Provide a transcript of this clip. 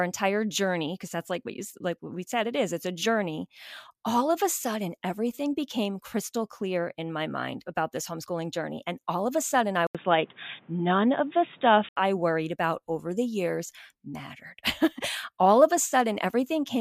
entire journey because that's like what you like what we said it is it's a journey all of a sudden everything became crystal clear in my mind about this homeschooling journey and all of a sudden i was like none of the stuff i worried about over the years mattered all of a sudden everything came